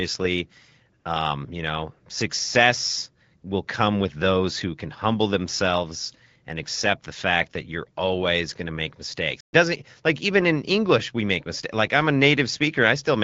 seriously. Um, you know, success will come with those who can humble themselves and accept the fact that you're always going to make mistakes. doesn't like even in English we make mistakes. Like I'm a native speaker, I still